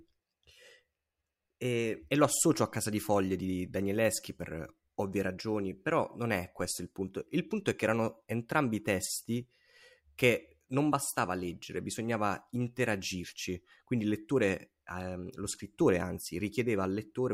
E, e, lo associo a Casa di Foglie di Danieleschi per ovvie ragioni, però non è questo il punto. Il punto è che erano entrambi testi che non bastava leggere, bisognava interagirci, quindi il lettore, ehm, lo scrittore anzi, richiedeva al lettore